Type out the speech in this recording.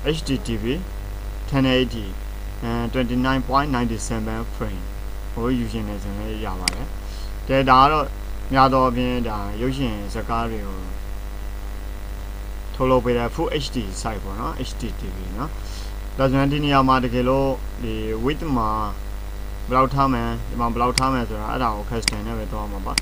HTTP 1080 29.97 frame ဟိုယူရှင်နေဆိုရင်ရပါတယ်တဲ့ဒါကတော့ညာတော်အပြင်ဒါရုပ်ရှင်ဇာတ်ကားတွေကိုထုတ်လုပ်ပေးတဲ့ full HD site ပေါ့နော် HDTV နော်ဒါဆိုရင်ဒီနေရာမှာတကယ်လို့ဒီ width မှာဘယ်လောက်ထားမှန်းဒီမှာဘယ်လောက်ထားမှန်းဆိုတာအဲ့ဒါကို custom နဲ့ပဲတော့မှာပါ